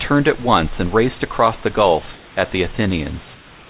turned at once and raced across the gulf at the Athenians.